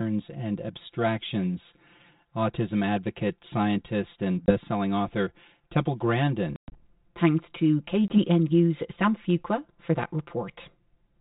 and Abstractions. Autism advocate, scientist, and best selling author Temple Grandin. Thanks to KGNU's Sam Fuqua for that report.